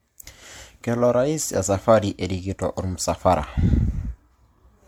Kelo orais esafari erikito ormusafara